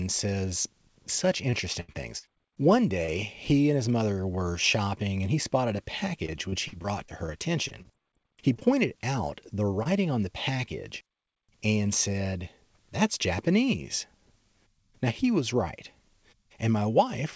says such interesting things. One day, he and his mother were shopping and he spotted a package which he brought to her attention. He pointed out the writing on the package and said, That's Japanese. Now, he was right. And my wife,